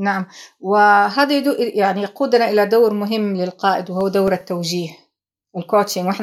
نعم وهذا يعني يقودنا الى دور مهم للقائد وهو دور التوجيه الكوتشنج واحنا